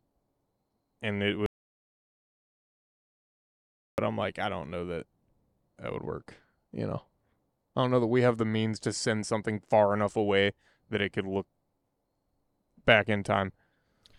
and it would But I'm like, I don't know that that would work, you know. I don't know that we have the means to send something far enough away that it could look back in time.